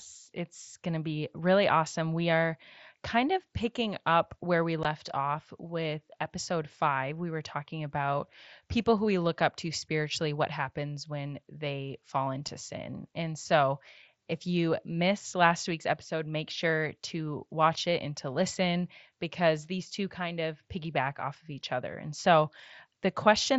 it's going to be really awesome. We are kind of picking up where we left off with episode five. We were talking about people who we look up to spiritually, what happens when they fall into sin. And so, if you missed last week's episode, make sure to watch it and to listen because these two kind of piggyback off of each other. And so, the question